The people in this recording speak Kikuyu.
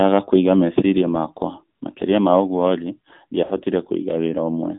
kũiga meciria makwa makĩria ma ũguo olly ndiahotire kũiga wĩra ũmwe